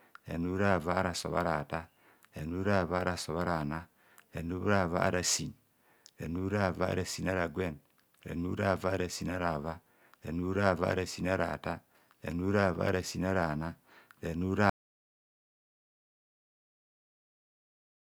ranurava ara sub ara atar, ranu rava ara sub ara ranar, ranurava ara sin, ranurava ara sin ara gwen, ranu rava ara sin ara ava, ranurava ara sin ara tar, ranurava ara sin ara ona, rany rava